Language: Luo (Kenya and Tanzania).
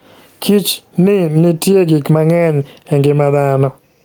Kich ni nitie gik mang'eny e ngima dhano.